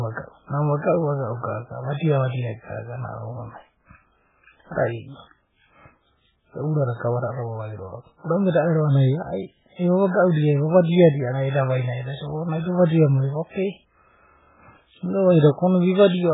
nana vagau vagau gaga, va di ava dia gaga a’ananaa ounanai e’u uro da gava dada avavaida roa’va. Urame da eda a’ananai, va vagau da, va vadia da a’anana ai eda vainai eda sia, oh naida ova dia maiva, okay? Vi vaivai da ko nadia onia vi vidia